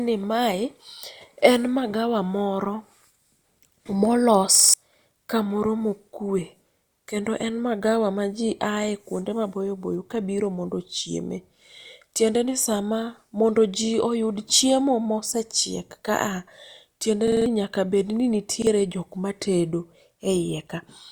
ni mae en magawa moro molos kamoro mokue. Kendo en magawa maji ae kuonde maboyo boyo kabiro mondo ochieme. Tiendeni sama mondo ji oyud chiemo mosechiek ka a ,tiendeni nyaka bedni nitiere jok matedo eiye ka.